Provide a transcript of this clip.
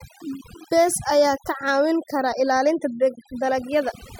Bees ayaa kaa caawin kara ilaalinta dalagyada.